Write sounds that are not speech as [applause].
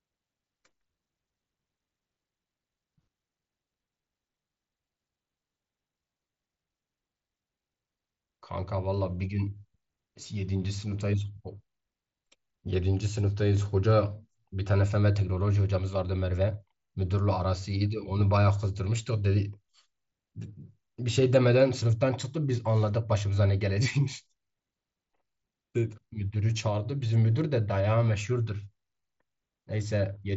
Kanka valla bir gün yedinci sınıftayız. yedinci sınıftayız. Hoca bir tane fen ve teknoloji hocamız vardı Merve. Müdürle arası iyiydi. Onu bayağı kızdırmıştık Dedi bir şey demeden sınıftan çıktı. Biz anladık başımıza ne geleceğini. [laughs] Müdürü çağırdı. Bizim müdür de dayağı meşhurdur. Neyse